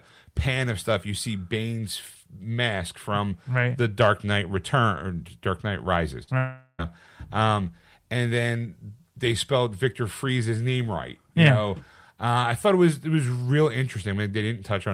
pan of stuff, you see Bane's mask from right. the Dark Knight Return, Dark Knight Rises. Right. Um, and then they spelled Victor Fries's name right. You yeah. know, uh, I thought it was it was real interesting. I mean, they didn't touch on